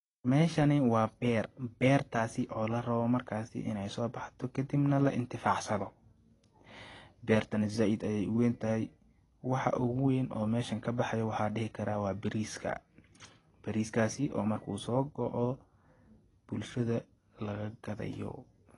Meshani wa ber, bertasi oo larabo markasi inay sobaxdo kadib nah la intixfasado, bertana said ayay uwentahay waxa ogu weyn oo mesha kabaxqayo waxan dihi kara waa bariska, bariskasi oo marku soo go'oh bulshada laga gadayo.